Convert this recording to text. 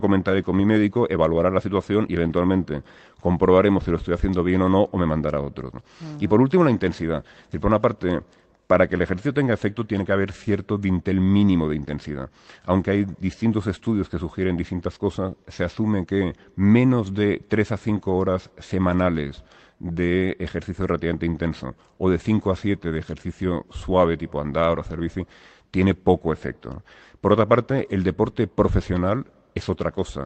comentaré con mi médico, evaluará la situación y eventualmente comprobaremos si lo estoy haciendo bien o no o me mandará otro. Y por último, la intensidad. por una parte, para que el ejercicio tenga efecto tiene que haber cierto dintel mínimo de intensidad. Aunque hay distintos estudios que sugieren distintas cosas, se asume que menos de 3 a 5 horas semanales de ejercicio relativamente intenso o de 5 a 7 de ejercicio suave tipo andar o hacer bici tiene poco efecto. Por otra parte, el deporte profesional es otra cosa.